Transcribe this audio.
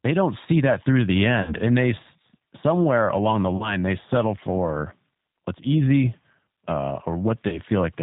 they don't see that through to the end, and they somewhere along the line they settle for what's easy uh, or what they feel like